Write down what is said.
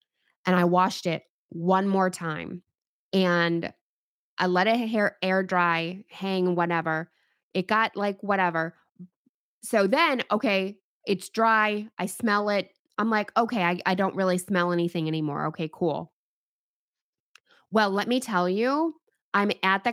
And I washed it one more time. And I let it hair air dry, hang whatever. It got like whatever. So then, okay, it's dry. I smell it. I'm like, okay, I, I don't really smell anything anymore. Okay, cool. Well, let me tell you, I'm at the